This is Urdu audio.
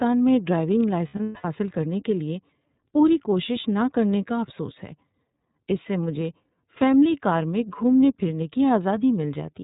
میں ڈرائیونگ لائسنس حاصل کرنے کے لیے پوری کوشش نہ کرنے کا افسوس ہے۔ اس سے مجھے فیملی کار میں گھومنے پھرنے کی آزادی مل جاتی۔